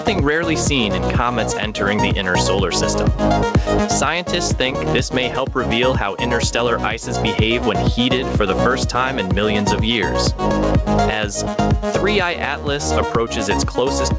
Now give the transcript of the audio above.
something rarely seen in comets entering the inner solar system. Scientists think this may help reveal how interstellar ices behave when heated for the first time in millions of years. As 3i Atlas approaches its closest